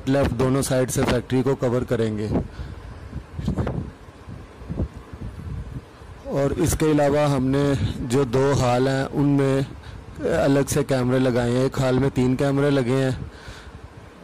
left दोनों side से factory को कवर करेंगे और इसके अलावा हमने जो दो हाल हैं उनमें अलग से कैमरे लगाए हैं एक हाल में तीन कैमरे लगे हैं